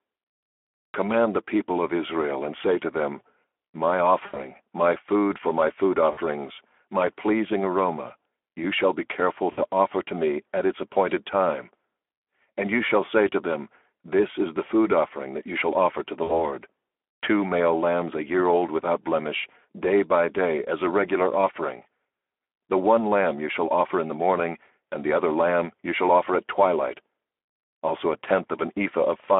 Command the people of Israel, and say to them, My offering, my food for my food offerings, my pleasing aroma, you shall be careful to offer to me at its appointed time. And you shall say to them, This is the food offering that you shall offer to the Lord two male lambs a year old without blemish, day by day as a regular offering. The one lamb you shall offer in the morning, and the other lamb you shall offer at twilight also a tenth of an ephah of fine